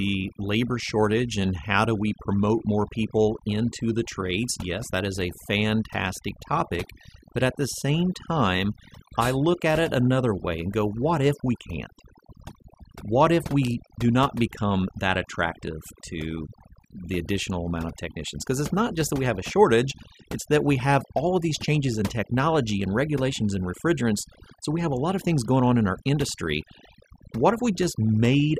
the labor shortage and how do we promote more people into the trades. Yes, that is a fantastic topic. But at the same time, I look at it another way and go, what if we can't? What if we do not become that attractive to the additional amount of technicians because it's not just that we have a shortage it's that we have all of these changes in technology and regulations and refrigerants so we have a lot of things going on in our industry what if we just made